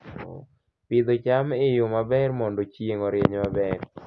Pidho cham e yo maber mondo chieng' orieny maber